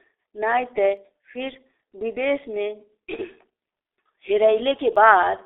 नाहीं ते फिर विदेश में हेराइल के बाद